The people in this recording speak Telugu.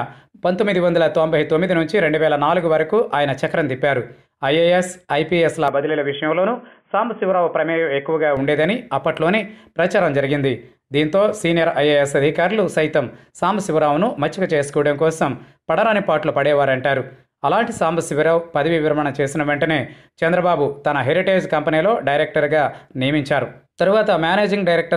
పంతొమ్మిది వందల తొంభై తొమ్మిది నుంచి రెండు వేల నాలుగు వరకు ఆయన చక్రం తిప్పారు ఐఏఎస్ ఐపీఎస్ల బదిలీల విషయంలోనూ సాంబశివరావు ప్రమేయం ఎక్కువగా ఉండేదని అప్పట్లోనే ప్రచారం జరిగింది దీంతో సీనియర్ ఐఏఎస్ అధికారులు సైతం సాంబశివరావును మచ్చిక చేసుకోవడం కోసం పడరాని పాటలు పడేవారంటారు అలాంటి సాంబశివరావు పదవి విరమణ చేసిన వెంటనే చంద్రబాబు తన హెరిటేజ్ కంపెనీలో డైరెక్టర్గా నియమించారు తరువాత మేనేజింగ్ డైరెక్టర్ను